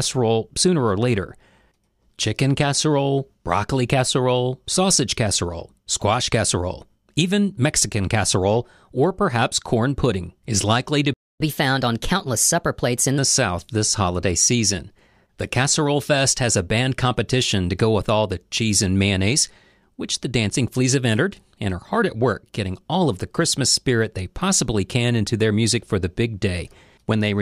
casserole sooner or later. Chicken casserole, broccoli casserole, sausage casserole, squash casserole, even Mexican casserole, or perhaps corn pudding, is likely to be found on countless supper plates in the South this holiday season. The Casserole Fest has a band competition to go with all the cheese and mayonnaise, which the Dancing Fleas have entered and are hard at work getting all of the Christmas spirit they possibly can into their music for the big day when they